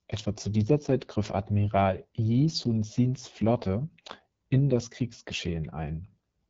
Etwa zu dieser Zeit griff Admiral Yi Sun-sins Flotte in das Kriegsgeschehen ein.